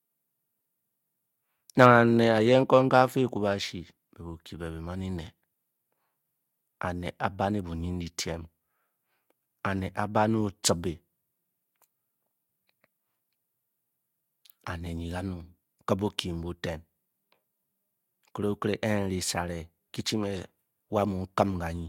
nang a’ne ayen nyi kafáá ekwabashi bi man enee a’ne a’ba’ne bunindidyme a’ne a’ba ne o’ chibē a’ne nyi kanong ké bukie bùten, nkive okeve e-nrisare kyi chi me waa mu kim kanyi